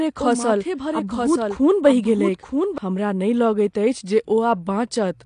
ओ माथे भरे खसल आ बहुत खून बहि गेलैक। हमरा नहि लगैत अछि जे ओ आब बाँचत।